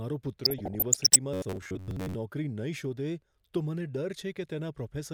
મારો પુત્ર યુનિવર્સિટીમાં સંશોધનની નોકરી નહીં શોધે, તો મને ડર છે કે તેના પ્રોફેસરો